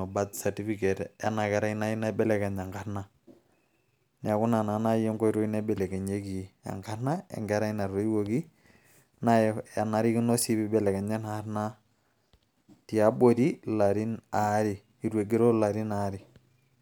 birth certificate ena kerai nayieu naibelekeny enkarna neeku ina naa naaji enkoitoi naibelekenyieki enkarna enkerai natoiwuoki naa enarikino sii nibelekenyi ena arrna tiabori ilarin aare eitu egiroo ilarin aare.